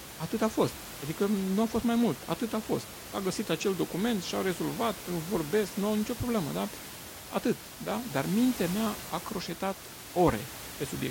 atât a fost. Adică nu a fost mai mult, atât a fost. S-a găsit acel document și-a rezolvat, vorbesc, nu au nicio problemă, da? Atât, da? Dar mintea mea a croșetat ore pe subiectul